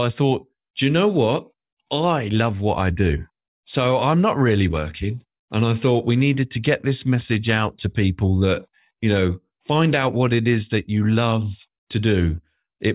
I thought, do you know what? I love what I do. So I'm not really working. And I thought we needed to get this message out to people that, you know, find out what it is that you love to do. It